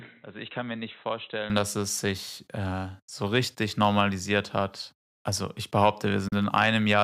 Also ich kann mir nicht vorstellen, dass es sich äh, so richtig normalisiert hat. Also ich behaupte, wir sind in einem Jahr